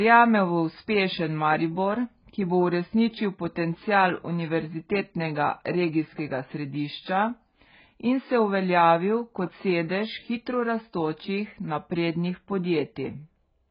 Verjame v uspešen Maribor, ki bo uresničil potencial univerzitetnega regijskega središča in se uveljavil kot sedež hitro rastočih, naprednih podjetij.